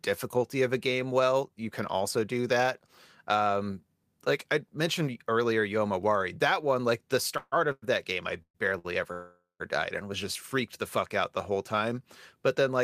difficulty of a game well, you can also do that. Um, like I mentioned earlier, Yomawari. That one, like the start of that game, I barely ever died and was just freaked the fuck out the whole time. But then, like,